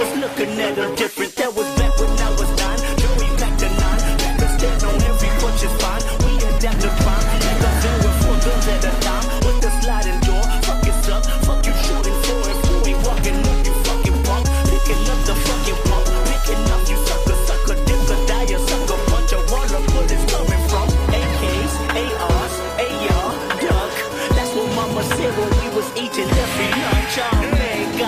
was looking at him different. That was back when was zero, we was eating every lunch. Oh man,